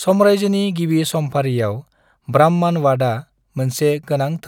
साम्रायजोनि गिबि समफारियाव ब्राह्मणवादआ मोनसे गोनां